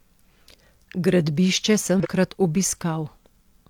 Gradbišče sem večkrat obiskal.